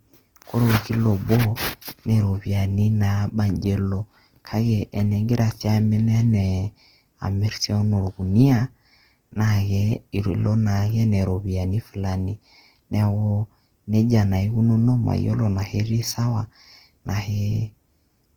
ore orkilo obo naa ropiyiani naabaji elo. Kake tening`ira amirr enaa amir enaa olkunia naa ke eilo naake enaa rropiyiani fulani. Niaku naa ikununo mayiolo tenaa ketii sawa